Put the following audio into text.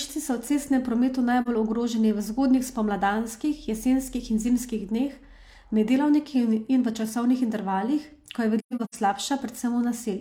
Pešci so v cestnem prometu najbolj ogroženi v zgodnjih spomladanskih, jesenskih in zimskih dneh, med delavniki in v časovnih intervalih, ko je vidljivost slabša, predvsem v naseljih.